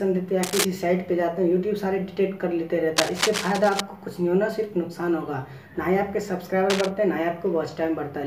देते हैं किसी साइट पे जाते हैं यूट्यूब सारे डिटेक्ट कर लेते रहता है इससे फ़ायदा आपको कुछ नहीं होना सिर्फ नुकसान होगा ना ही आपके सब्सक्राइबर बढ़ते हैं ना ही आपको वॉच टाइम बढ़ता है